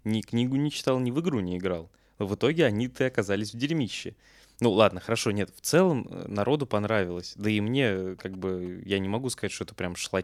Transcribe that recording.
ни книгу не читал, ни в игру не играл. Но в итоге они-то оказались в дерьмище. Ну ладно, хорошо, нет, в целом э, народу понравилось. Да и мне, как бы, я не могу сказать, что это прям